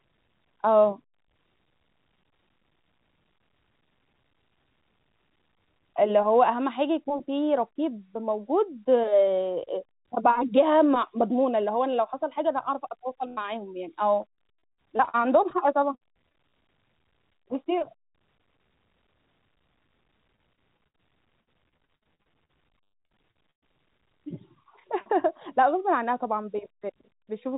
اه اللي هو اهم حاجه يكون في رقيب موجود آه، آه، تبع الجهه مع- مضمونه اللي هو أنا لو حصل حاجه انا اعرف اتواصل معاهم يعني اه لا عندهم حق طبعا بصي لا غصب عنها طبعا بي- بي- بيشوفوا